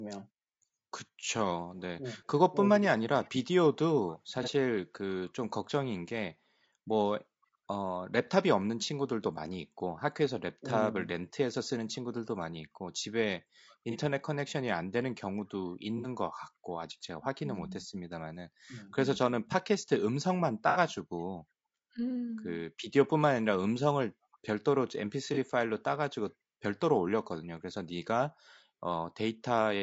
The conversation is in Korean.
그러면. 그쵸. 네. 네. 그것뿐만이 아니라 비디오도 사실 그 좀 걱정인 게뭐 어, 랩탑이 없는 친구들도 많이 있고 학교에서 랩탑을 음. 렌트해서 쓰는 친구들도 많이 있고 집에 인터넷 커넥션이 안 되는 경우도 있는 것 같고 아직 제가 확인은 음. 못했습니다만은 음. 그래서 저는 팟캐스트 음성만 따가지고 음. 그 비디오뿐만 아니라 음성을 별도로 MP3 파일로 따가지고 별도로 올렸거든요. 그래서 네가 어, 데이터에